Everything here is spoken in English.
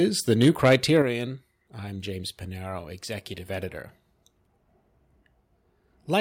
is The New Criterion. I'm James Panero, Executive Editor. Like